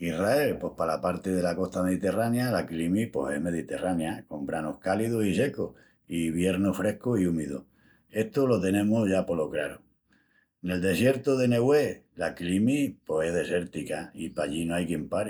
Israel... pos pala parti dela costa mediterrania, la climi pos es mediterrania, con branus cálidus i secus, i iviernus frescus i úmidus, estu lo tenemus ya polo craru. Nel desiertu del Néguev, la climi pos es desértica i pallí no ai quien pari